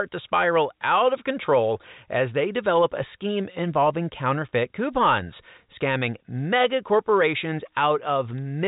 to spiral out of control as they develop a scheme involving counterfeit coupons, scamming mega corporations out of